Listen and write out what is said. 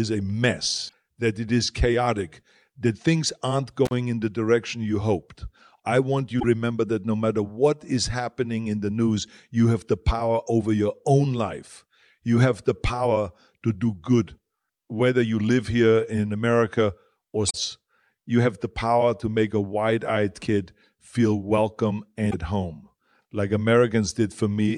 a mess, that it is chaotic, that things aren't going in the direction you hoped. I want you remember that no matter what is happening in the news, you have the power over your own life. You have the power to do good whether you live here in America or else, you have the power to make a wide eyed kid feel welcome and at home, like Americans did for me